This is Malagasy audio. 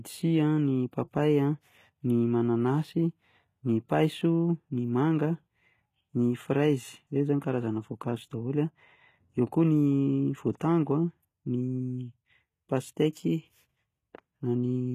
ledisia, ny papay, ny mananasy, ny paiso, ny manga, ny frezy, ireo zany karazana voankazo, eo koa ny voatango, ny pasteque, ah ny